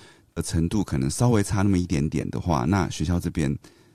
的程度可能稍微差那么一点点的话，那学校这边。